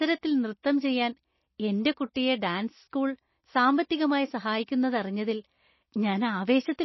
മത്സരത്തിൽ നൃത്തം ചെയ്യാൻ എന്‍റെ കുട്ടിയെ ഡാൻസ് സ്കൂൾ സാമ്പത്തികമായി സഹായിക്കുന്നതറിഞ്ഞതിൽ ഞാൻ ആവേശത്തിലാണ്.